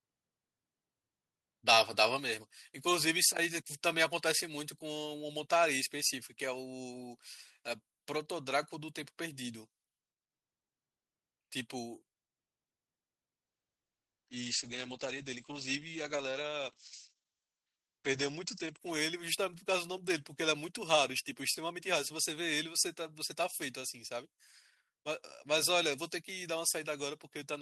Dava, dava mesmo. Inclusive, isso aí também acontece muito com uma montaria específica, que é o é, Protodraco do Tempo Perdido. Tipo, isso ganha a montaria dele. Inclusive, a galera perdeu muito tempo com ele justamente por causa do nome dele, porque ele é muito raro, tipo, extremamente raro. Se você vê ele, você tá, você tá feito, assim, sabe? Mas, mas olha, vou ter que dar uma saída agora porque tá na